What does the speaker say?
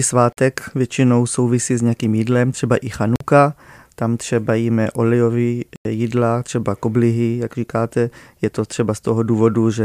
svátek většinou souvisí s nějakým jídlem, třeba i Chanuka, tam třeba jíme olejový eh, jídla, třeba koblihy, jak říkáte. Je to třeba z toho důvodu, že